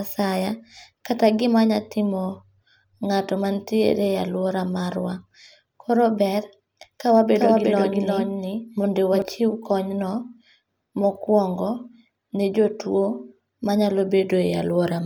asaya, kata gima nyalo timo nga'to manitiere e aluora marua. Koro ber kawabedo gi lony ni, mondo wachiu konyno mokuongo, ne jotuo manyalo bedoe e aluora